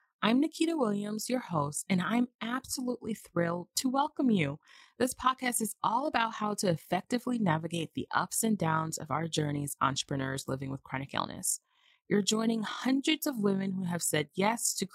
I'm Nikita Williams, your host, and I'm absolutely thrilled to welcome you. This podcast is all about how to effectively navigate the ups and downs of our journeys, entrepreneurs living with chronic illness. You're joining hundreds of women who have said yes to